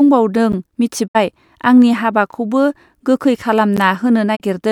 बुंबावदों मिथिबाय आंनि हाबाखौबो गोखै खालामना होनो नागिरदों.